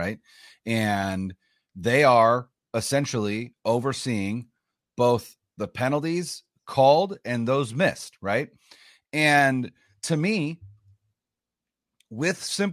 right? And they are essentially overseeing both the penalties called and those missed, right? And to me, with simple